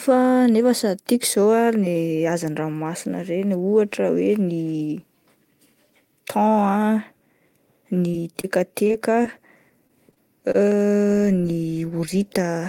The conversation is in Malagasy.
nefa sady tiako ny hazandranomasina ireny ohatra hoe ny thon ah, ny tekateka, ny orita